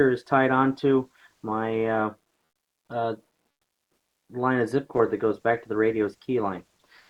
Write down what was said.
is tied onto my uh, uh, line of zip cord that goes back to the radio's key line.